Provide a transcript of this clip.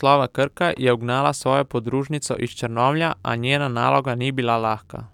naslova Krka je ugnala svojo podružnico iz Črnomlja, a njena naloga ni bila lahka.